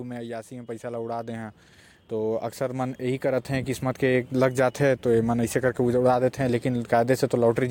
ओला गलत चीज़ म उड़ाना